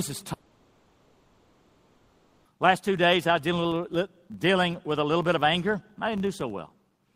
is tough. Last two days, I was dealing, dealing with a little bit of anger. I didn't do so well.